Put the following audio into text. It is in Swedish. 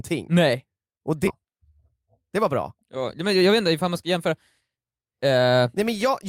ingenting. Nej. Och det ja. Det var bra. Ja, men jag vet inte ifall man ska jämföra. Eh. Nej men jag,